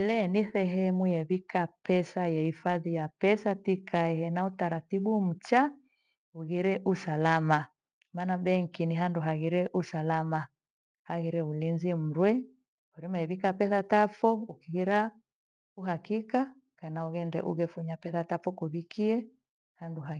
le ni sehemu yevika pesa yehifathiya pesa tikahe na utaratibu mcha ughire usalama. Maana benki ni handu haghire usalama, haghire uninzi mrwe huruma evika pesa thafo ukighira uhakika kana ughende ughefunya pesa tafo kuvikie handu